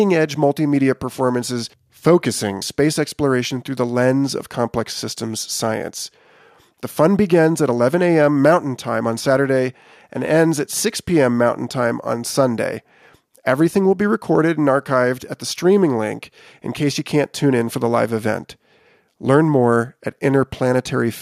edge multimedia performances focusing space exploration through the lens of complex systems science. The fun begins at 11 a.m. Mountain Time on Saturday and ends at 6 p.m. Mountain Time on Sunday. Everything will be recorded and archived at the streaming link in case you can't tune in for the live event. Learn more at